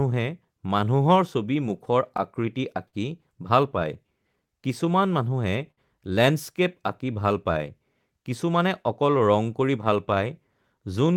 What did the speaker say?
মানুহে মানুহৰ ছবি মুখৰ আকৃতি আঁকি ভাল পায়, কিছুমান মানুহে লেণ্ডস্কেপ আঁকি ভাল পায়, কিছুমানে অকল ৰঙ কৰি ভাল পায়